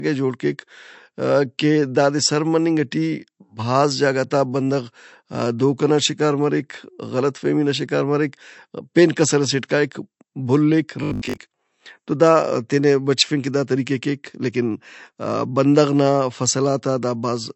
ئے جوڑ کیک کہ دادے سر مننگ ئٹی بھاز جاگہ تا بندغ دھوکہ نا شکار مریک، غلط فہمی نا شکار مریک پین کسر ئسیٹ کائک، بُھلِّک رد کیک۔ تو دا تینے بچفنگ کہ دا طریقہ ئے کیک لیکن بندغ نا فصلات آ دا بھاز